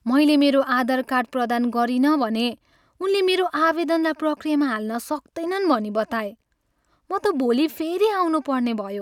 मैले मेरो आधार कार्ड प्रदान गरिनँ भने उनले मेरो आवेदनलाई प्रक्रियामा हाल्न सक्तैनन् भनी बताए। म त भोलि फेरि आउनुपर्ने भयो।